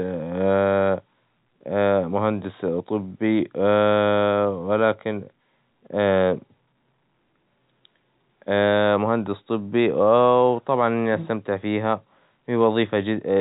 مهندس طبي ولكن مهندس طبي و طبعا إني استمتع فيها، فهي وظيفة